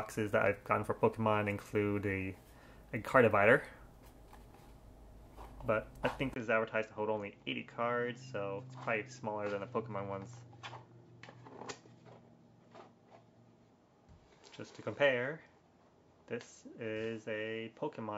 boxes that I've gotten for Pokemon include a, a card divider. But I think this is advertised to hold only 80 cards, so it's probably smaller than the Pokemon ones. Just to compare, this is a Pokemon